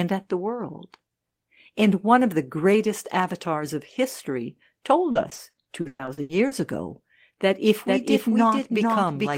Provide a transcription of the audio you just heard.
and at the world. And one of the greatest avatars of history told us 2,000 years ago that if we did not become like little